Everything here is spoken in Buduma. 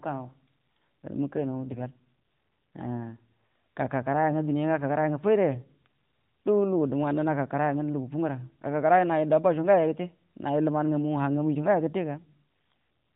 gərə mu ka naw məkaynaw dəbel am gaka kərə yaŋwə duniya gaka kora yan gwə fayda ndu guəro lugu dumu gwə naka kəra yangwə lugu fungura gaka kəra yangwə narə dabbaco ngayə gəte nawu ləman ngamu hangamuco ngwə gətega,